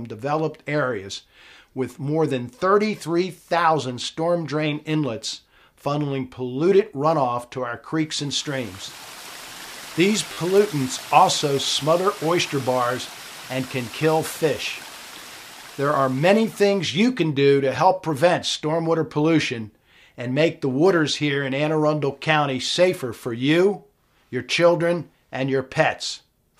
developed areas with more than 33,000 storm drain inlets funneling polluted runoff to our creeks and streams. These pollutants also smother oyster bars and can kill fish. There are many things you can do to help prevent stormwater pollution and make the waters here in Anne Arundel County safer for you, your children, and your pets.